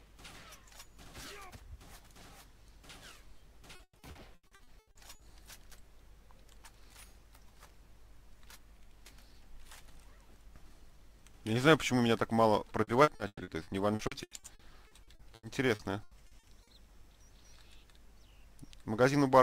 Я не знаю, почему меня так мало пробивать начали, то есть не ваншотить. Это интересно. Магазин у